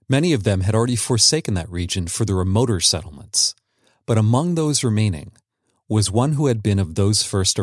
Many of them had already forsaken that region for the remoter settlements, but among those remaining was one who had been of those first